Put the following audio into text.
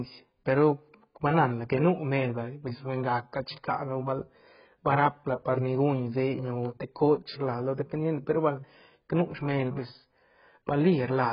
pe ru ba nan la que nu meil vay pues buen gac gal chicala o bal ba rap la ni guñ seiñ o te coch las la dependiendo pe ru bal nu smeil la pues bal li rlasla